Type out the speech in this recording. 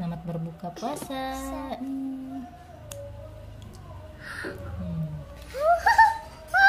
buka puasa. Hmm.